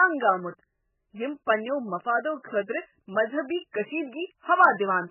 تنگ آمت یِم پنٛنیو مفادَو خٲطرٕ مذہبی کشیدگی ہوا دِوان